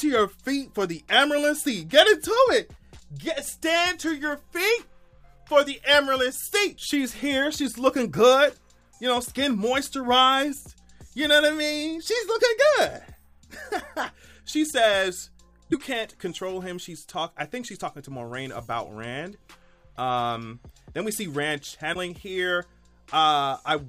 to your feet for the Amyrlin Seat. Get into it. Get stand to your feet for the Amyrlin Seat. She's here. She's looking good. You know, skin moisturized. You know what I mean? She's looking good. she says, You can't control him. She's talk I think she's talking to Moiraine about Rand. Um, then we see Rand channeling here. Uh, I